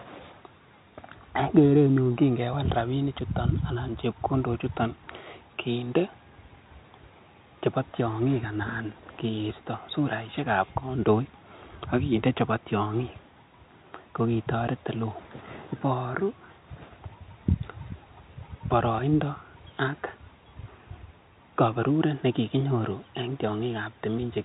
En keenyun kingwal rabinichuto, kinde chebo tiong'ik anan kiisto suraishekab kondoik ak kinde chebo tiong'ik kogitoret ole oo. Iboru boroindo ak kaberuret nekikinyoru en tiong'ik ab timin che